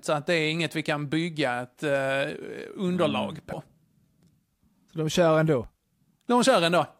så att det är inget vi kan bygga ett eh, underlag mm. på. Så de kör ändå? De kör ändå,